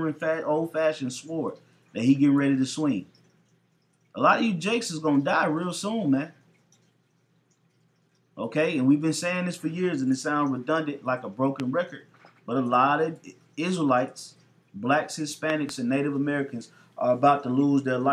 fat, old-fashioned sword that he getting ready to swing. A lot of you jakes is going to die real soon, man. Okay, and we've been saying this for years, and it sounds redundant like a broken record. But a lot of Israelites, blacks, Hispanics, and Native Americans are about to lose their life